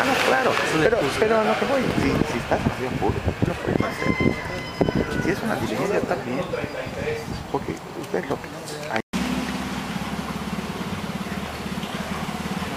no, claro. Pero, pues, pero no te voy, si, si estás en función puedes Si es una diligencia, también Porque usted lo que...